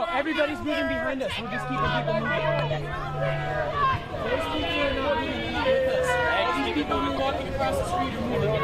everybody's moving behind us. We're just keeping people moving. These people are walking across the street are moving. There's